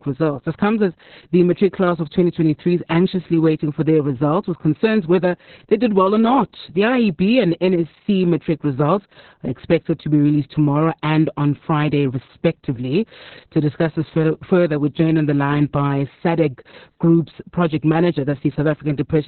results. This comes as the matric class of 2023 is anxiously waiting for their results with concerns whether they did well or not. The IEB and NSC matric results are expected to be released tomorrow and on Friday, respectively. To discuss this further, we're joined on the line by SADAG Group's project manager, that's the South African Depression